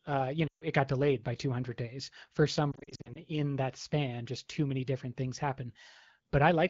uh, you it got delayed by 200 days for some reason in that span, just too many different things happen. But I like